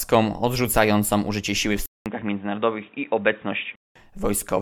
arabską odrzucającą użycie siły w stosunkach międzynarodowych i obecność wojskową